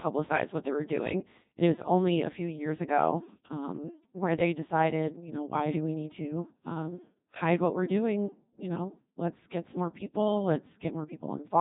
publicize what they were doing. And it was only a few years ago um, where they decided, you know, why do we need to um, hide what we're doing, you know, let's get some more people, let's get more people